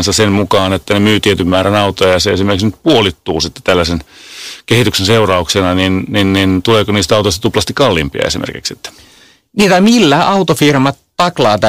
sen mukaan, että ne myy tietyn määrän autoja ja se esimerkiksi nyt puolittuu sitten tällaisen kehityksen seurauksena, niin, niin, niin tuleeko niistä autoista tuplasti kalliimpia esimerkiksi sitten? Niin tai millä autofirmat taklaa tämän